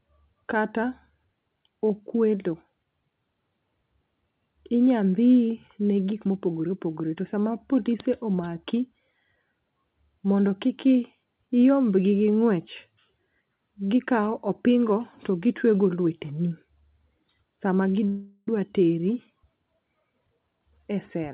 kata okwelo .Inya ndhiyi ne gik mopogore opogre to sama polise omaki mondo kik iyimbgi gi ng'wech, gikawo opingo to gitwe go lweteni sama gidwa teri e cell.